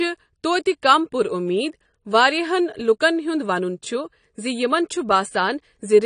چھِ توتہِ کم پُر اُمیٖد، واریٛاہَن لوٗکَن ہُنٛد ونُن چھُ زِ یِمَن چھُ باسان زِ